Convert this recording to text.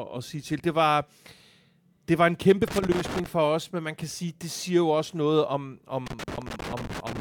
og sige til. Det var, det var en kæmpe forløsning for os, men man kan sige, det siger jo også noget om, om, om, om, om,